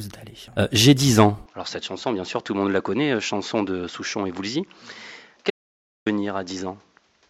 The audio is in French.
d'aller. J'ai 10 ans. Alors, cette chanson, bien sûr, tout le monde la connaît, chanson de Souchon et Voulzy. Quels souvenirs à 10 ans